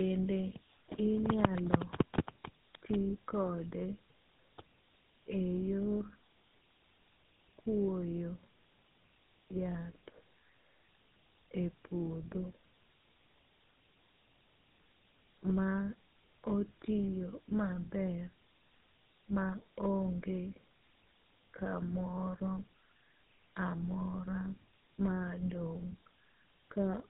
Bende inyalo ti kode e yor kwoyo yath e puodho ma otiyo maber ma onge kamoro amora madong' ka